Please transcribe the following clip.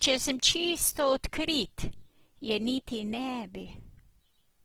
če sem čisto odkrit, je niti ne bi.